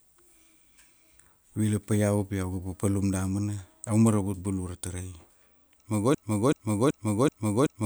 viva pa pi iau pi iauga papalum damana. Iua maravut bulu ra tarai. Ma go